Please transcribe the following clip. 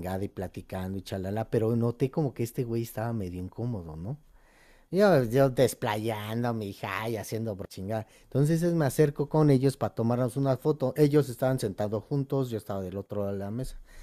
chingada y platicando y chalala, pero noté como que este güey estaba medio incómodo, ¿no? Yo, yo desplayándome y y haciendo chingada. Entonces es, me acerco con ellos para tomarnos una foto. Ellos estaban sentados juntos, yo estaba del otro lado de la mesa.